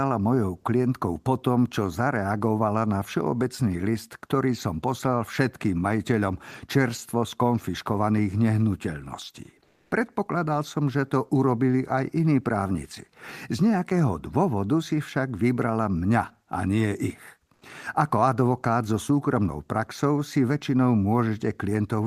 mojou klientkou po tom, čo zareagovala na všeobecný list, ktorý som poslal všetkým majiteľom čerstvo skonfiškovaných nehnuteľností. Predpokladal som, že to urobili aj iní právnici. Z nejakého dôvodu si však vybrala mňa a nie ich. Ako advokát so súkromnou praxou si väčšinou môžete klientov